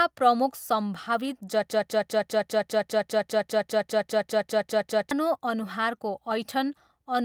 प्रमुख सम्भावित पुरानो अनुहारको ऐँठन,